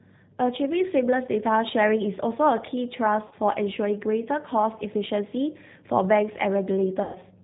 achieving seamless data sharing is also a key thrust for ensuring greater cost efficiency for banks and regulators